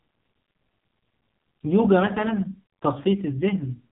يوجا مثلا تصفيه الذهن